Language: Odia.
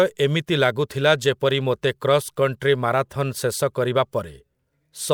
ଏମିତି ଲାଗୁଥିଲା ଯେପରି ମୋତେ କ୍ରସ୍‌କଣ୍ଟ୍ରି ମାରାଥନ୍ ଶେଷ କରିବା ପରେ